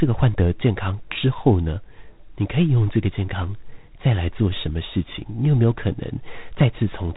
这个换得健康之后呢，你可以用这个健康。再来做什么事情？你有没有可能再次从